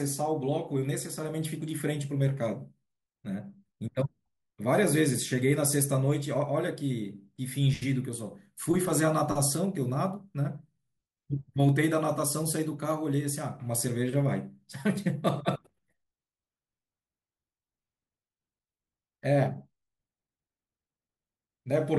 acessar o bloco, eu necessariamente fico de frente para o mercado, né? Então, Várias vezes. Cheguei na sexta-noite, ó- olha que, que fingido que eu sou. Fui fazer a natação, que eu nado, né? Voltei da natação, saí do carro, olhei assim, ah, uma cerveja já vai. É, né? Por